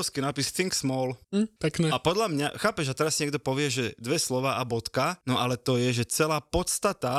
obrovský nápis Think Small. Mm, pekné. A podľa mňa, chápeš, a teraz si niekto povie, že dve slova a bodka, no ale to je, že celá podstata